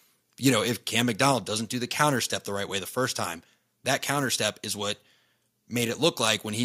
you know, if Cam McDonald doesn't do the counter step the right way the first time, that counter step is what made it look like when he